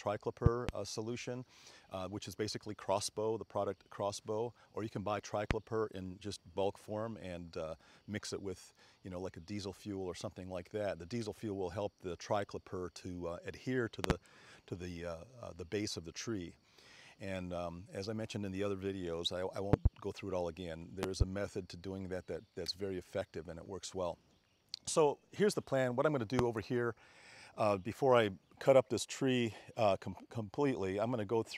triclopyr uh, solution, uh, which is basically crossbow, the product crossbow, or you can buy triclopyr in just bulk form and uh, mix it with, you know, like a diesel fuel or something like that. The diesel fuel will help the triclopyr to uh, adhere to the, to the, uh, uh, the base of the tree. And um, as I mentioned in the other videos, I, I, won't go through it all again. There is a method to doing that, that that's very effective and it works well. So here's the plan. What I'm going to do over here uh, before I cut up this tree uh, com completely, I'm gonna go